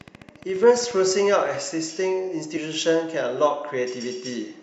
even sprucing up existing institution can unlock creativity